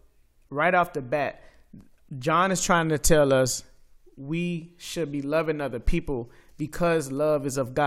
right off the bat, John is trying to tell us we should be loving other people because love is of